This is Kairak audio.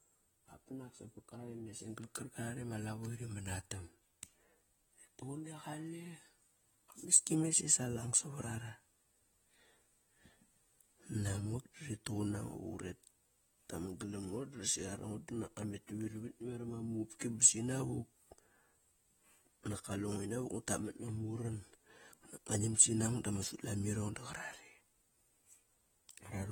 A banak sap pat karak e mesan kal karare ma lavo iri manatan. Rit tuquni qale ma iski mes sa savarara. Namak, rituqun nango va uret taman galam ngo dosi arongo banak ngua met tavit naveram ama upki ba sinavuk. Nak kaleng ina vuk ngut tap mat nama uran. Ngua nam sinamak dama sutlamirong da qarare. Ra